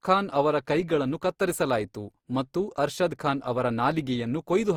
ಖಾನ್ ಅವರ ಕೈಗಳನ್ನು ಕತ್ತರಿಸಲಾಯಿತು ಮತ್ತು ಅರ್ಷದ್ ಖಾನ್ ಅವರ ನಾಲಿಗೆಯನ್ನು